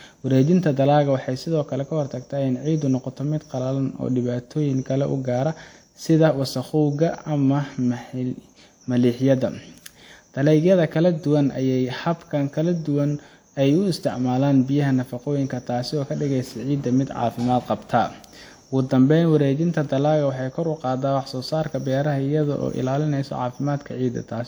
Wareejinta dalagga waxay sidoo kale ka hortagtaa in ciiddu noqoto mid qallalan ama dhibaatooyin kale soo gaara sida wasakhowga ama milixaynta. Dalagyada kala duwan ayaa leh habab kala duwan oo ay u isticmaalaan biyaha iyo nafaqooyinka, taasoo ka dhigaysa ciidda mid caafimaad qabta. Ugu dambeyn, wareejinta dalagga waxay kor u qaadaa wax soo saarka beeraha iyadoo la ilaalinayo caafimaadka ciidda, taasoo